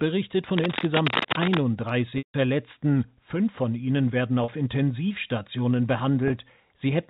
berichtet von insgesamt 31 Verletzten. Fünf von ihnen werden auf Intensivstationen behandelt. Sie hätten